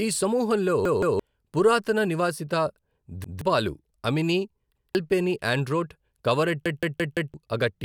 ఈ సమూహంలో పురాతన నివాసిత ద్వీపాలు అమిని, కల్పేని ఆండ్రోట్, కవరట్టి, మరియు అగట్టి.